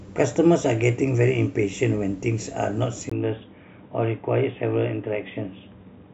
customers are getting very impatient when things are not seamless or require several interactions